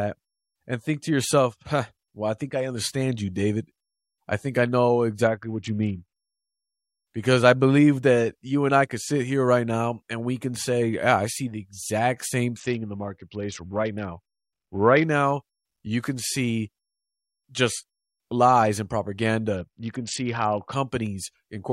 that and think to yourself, huh, well, I think I understand you, David. I think I know exactly what you mean because I believe that you and I could sit here right now and we can say, yeah, I see the exact same thing in the marketplace right now. Right now, you can see just lies and propaganda. You can see how companies and